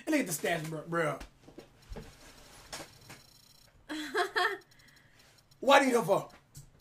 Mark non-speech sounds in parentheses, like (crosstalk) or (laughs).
And look at the stats, bro. bro. (laughs) Why do you vote?